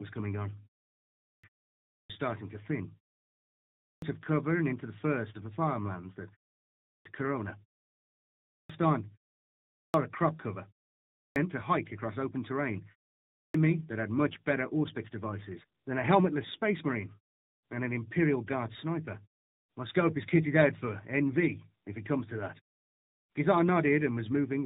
was coming on, was starting to thin. out of cover and into the first of the farmlands that Corona. frost on, there lot of crop cover, meant a hike across open terrain enemy that had much better auspex devices than a helmetless space marine and an Imperial Guard sniper. My scope is kitted out for NV if it comes to that. Gizar nodded and was moving